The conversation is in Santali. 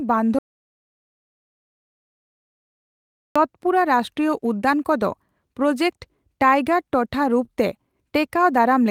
ᱵᱟᱸᱫᱣᱚᱜᱚᱲ, ᱥᱚᱛᱯᱩᱲᱟ ᱨᱟᱥᱴᱨᱤᱭᱚ ᱩᱫᱫᱟᱱ ᱠᱚ ᱫᱚ ᱯᱨᱚᱡᱮᱠᱴ ᱴᱟᱭᱜᱟᱨ ᱴᱚᱴᱷᱟ ᱨᱩᱯ ᱛᱮ ᱴᱮᱠᱟᱣᱫᱟᱨᱟᱢ